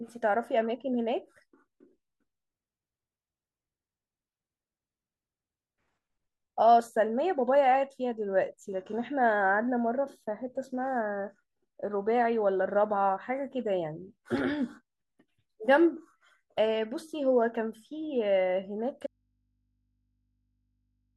انتي تعرفي اماكن هناك اه السلمية بابايا قاعد فيها دلوقتي لكن احنا قعدنا مرة في حتة اسمها الرباعي ولا الرابعة حاجة كده يعني جنب آه، بصي هو كان في آه، هناك صباح